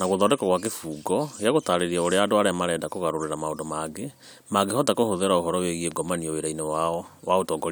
gũthondekwo gwa kĩbungo gĩa gũtaarĩria ũrĩa andũ arĩa marenda kũgarũrĩra maũndũ mangĩ mangĩhota kũhũthĩra ũhoro wĩgiĩ ngomanio wĩra-inĩ wao wa ũtongoria